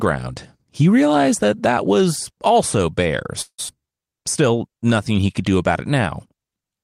ground, he realized that that was also bears. Still, nothing he could do about it now.